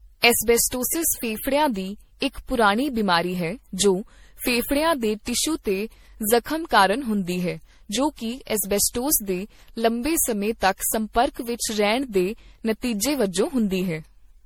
Asbestosis ਫੇਫੜਿਆਂ ਦੀ ਇੱਕ ਪੁਰਾਣੀ ਬਿਮਾਰੀ ਹੈ ਜੋ ਫੇਫੜਿਆਂ ਦੇ ਟਿਸ਼ੂ 'ਤੇ ਜ਼ਖ਼ਮ ਕਾਰਨ ਹੁੰਦੀ ਹੈ ਜੋ ਕੀ ਐੱਸਬੈਸਟੋਸ ਦੇ ਲੰਬੇ ਸਮੇਂ ਤੱਕ ਸੰਪਰਕ ਵਿੱਚ ਰਹਿਣ ਦੇ ਨਤੀਜੇ ਵਜੋਂ ਹੁੰਦੀ ਹੈ।